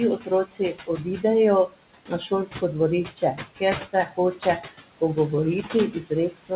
otroci odidejo na šolsko dvorišče, ker se hoče pogovoriti izrecno